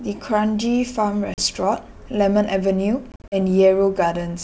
D'Kranji Farm Resort Lemon Avenue and Yarrow Gardens